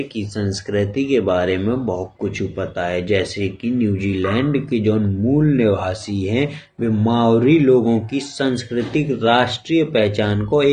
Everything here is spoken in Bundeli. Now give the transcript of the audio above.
की संस्कृति के बारे में बहुत कुछु पता है। जैसे की जोन न्यूज़ीलैंड के जोन मूल निवासी है। बेमावरी लोगों की सांस्कृतिक राष्ट्रीयपहचान को